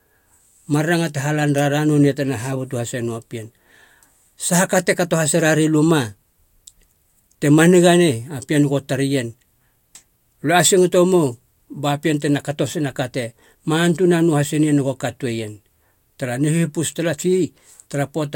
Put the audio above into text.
Mar ranga te hala nerara nonei tena habute hase nou a pien. Saha ka te kato hase rara i luma tema niga nei a pien go tareien alö e asingoto mou ba pien tena kato sena a kate ma antunan noahas neien go katoeien tara ni hihipus talatsi tara poata